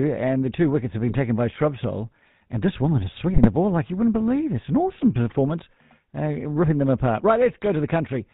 and the two wickets have been taken by Shrubsole. And this woman is swinging the ball like you wouldn't believe. It's an awesome performance, uh, ripping them apart. Right, let's go to the country.